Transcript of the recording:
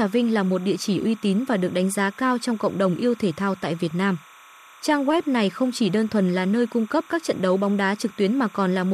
Vinh là một địa chỉ uy tín và được đánh giá cao trong cộng đồng yêu thể thao tại Việt Nam. Trang web này không chỉ đơn thuần là nơi cung cấp các trận đấu bóng đá trực tuyến mà còn là một